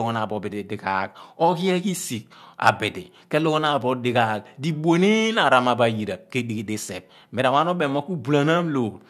naan bo bidi dighaagh, oghi a risigh abidi, keloghonaan bo dighaagh di ibueneen iniin arama pho ayira kedighi diseph. Mirawaghan obem mo kubulanaan loor